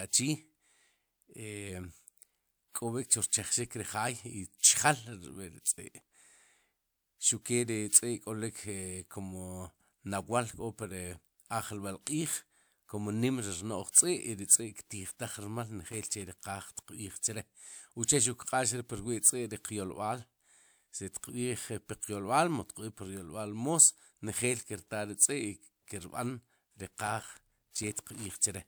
achii, kk'ob'ik chu rchejxik ri jaay y chjel rb'i'ri tz'i' xuq ke ri tz'i' k'olik kumu nawal k'o pri ajlb'al q'iij kum nim ri rno'j tz'i'y ri tz'i'ktijtaj rmal njel che ri qaaj qb'ij chre, uche xuq kq'ax re pu rwi' tz'i'ri yolb'al si tqb'ij piq qyolb'al mu xtiq b'iij pe ryolb'al mos, njel ki rtaa ri tz'i' y kirb'an ri qaaj che xtqb'ij chre.